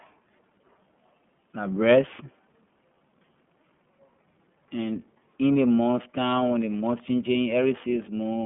la rice and in ley months time when ley months changing in every six months